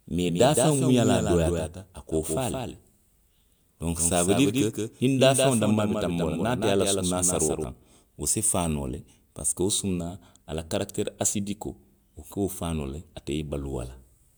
mee daafeŋo muŋ ye a low dooyaata, a ka wo faa le, donku sa woo diiri ko, niŋ daafeŋo danmaa be tanboo la niŋ a te ye a la sumunaa sari wo kaŋ. wo si faa noo le; parisiko wo sumunaa. a la karakiteeri asedikoo, wo ka wo faa noo le, ate ye baluu wo la.